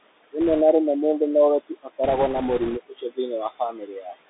Rĩmwe na rĩmwe mũndũ no we tu ũkoragwo na mũrimũ ũcio thĩinĩ wa famĩlĩ yake.